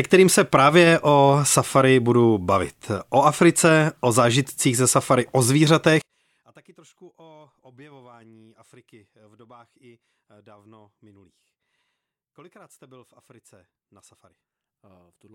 kterým se právě o safari budu bavit. O Africe, o zážitcích ze safari, o zvířatech a taky trošku o objevování Afriky v dobách i eh, dávno minulých. Kolikrát jste byl v Africe na safari? Eh, v tuhle